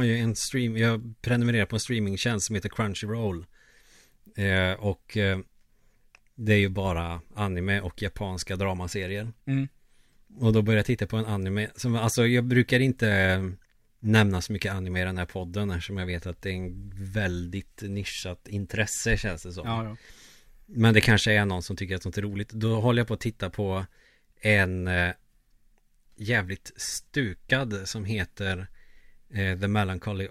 ju en stream, jag prenumererar på en streamingtjänst som heter Crunchyroll. Eh, och eh, det är ju bara anime och japanska dramaserier. Mm. Och då började jag titta på en anime som, alltså jag brukar inte nämna så mycket anime i den här podden eftersom jag vet att det är en väldigt nischat intresse känns det som. Ja, ja. Men det kanske är någon som tycker att sånt är roligt. Då håller jag på att titta på en eh, jävligt stukad som heter eh, The Melancholy